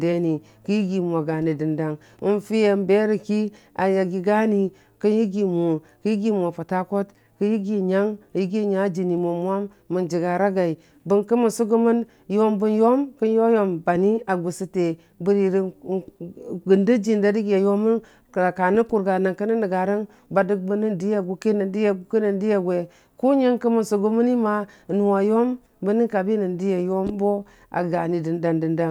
guiden, kən yigimənwa gʊni jən dang nfiye berəki a yagi gani, kən yigimən wʊng, kən yigi mən wa Port Harcourt, kən yigi nyang yigi nya jəni mo mwan mən jəgara gai bərəki mən sʊgʊmən, yʊmbən yʊm kən yʊyom bam a gʊsate bari gənən jəyin da dəgi a yoməng, karə nənə kʊrgarang kənə nəngurəng ba dəgbən nən diya gʊki, nən diya gʊki, nən diya gwi kʊ nyənkə mən sʊgəməni nʊwa yʊm bənə kabi nən diya yʊmbʊ a guni dəndang dəndang,